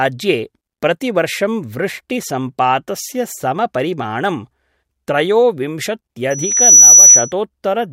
प्रतिवर्षं वृष्टिसंपातस्य समपरिमाणं त्रयोविंशत्यधिकनवशतोत्तरद्विसहस्रं